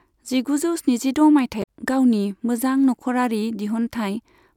जिगुजौ स्निजिद' माइथायाव गावनि मोजां नखरारि दिहनथाइ